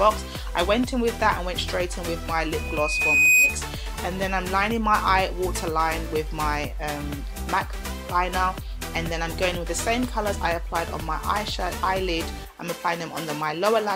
box I went in with that and went straight in with my lip gloss from NYX and then I'm lining my eye water line with my um, MAC liner and then I'm going with the same colors I applied on my eyelid I'm applying them on my lower lash